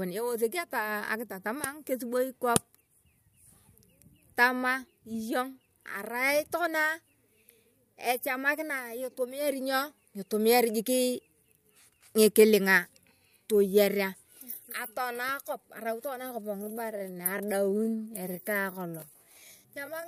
ewesek akitatomaa tamaa iyong arai tokana achakina kumian ngakilinga toyeria peonaa akop aram tokana akap ngioeae adaun eikaa akolong